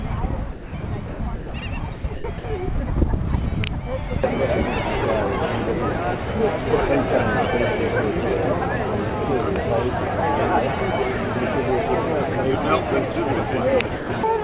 Uh,